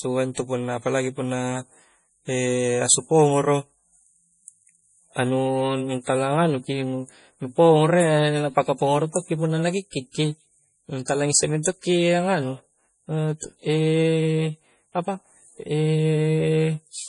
asua intu punna apalagi punna asu pongoro anu nu tala nganu ki nu pongoro iya na paka pongoro tokki punna na kikki ki nu tala ngisse mentokki a nganu apa